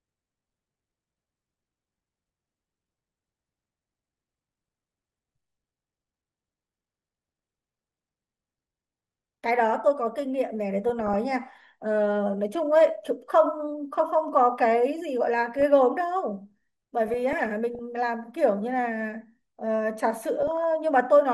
Cái đó tôi có kinh nghiệm này để tôi nói nha. Ờ, nói chung ấy cũng không không không có cái gì gọi là ghê gớm đâu. Bởi vì á mình làm kiểu như là ờ, trà sữa nhưng mà tôi nói